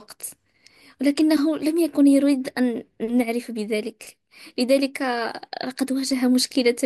الوقت ولكنه لم يكن يريد أن نعرف بذلك لذلك لقد واجه مشكلة